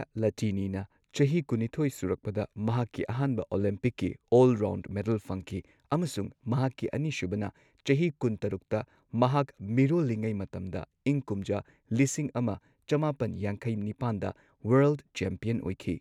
Latynina ꯆꯍꯤ ꯀꯨꯟꯅꯤꯊꯣꯏ ꯁꯨꯔꯛꯄꯗ ꯃꯍꯥꯛꯀꯤ ꯑꯍꯥꯟꯕ ꯑꯣꯂꯤꯝꯄꯤꯛꯀꯤ ꯑꯣꯜ ꯔꯥꯎꯟꯗ ꯃꯦꯗꯜ ꯐꯪꯈꯤ ꯑꯃꯁꯨꯡ ꯃꯍꯥꯛꯀꯤ ꯑꯅꯤꯁꯨꯕꯅ ꯆꯍꯤ ꯀꯨꯟꯇꯔꯨꯛꯇ ꯃꯍꯥꯛ ꯃꯤꯔꯣꯜꯂꯤꯉꯩ ꯃꯇꯝꯗ ꯏꯪ ꯀꯨꯝꯖꯥ ꯂꯤꯁꯤꯡ ꯑꯃ ꯆꯃꯥꯄꯟ ꯌꯥꯡꯈꯩ ꯅꯤꯄꯥꯟꯗ ꯋꯔꯜꯗ ꯆꯦꯝꯄꯤꯌꯟ ꯑꯣꯏꯈꯤ꯫